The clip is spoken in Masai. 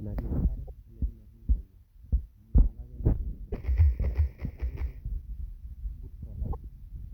netii enkare